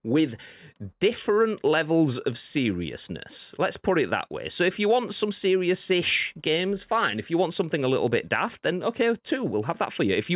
with different levels of seriousness. Let's put it that way. So if you want some serious ish games, fine. If you want something a little bit daft, then okay, two. We'll have that for you. If you